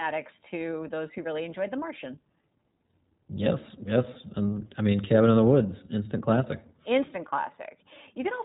fanatics to those who really enjoyed The Martian. Yes, yes, and I mean Cabin in the Woods, instant classic. Instant classic. You can also